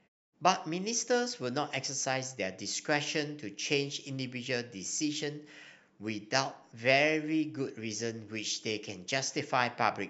but Ministers will not exercise their discretion to change individual decision without very good reason which they can justify publicly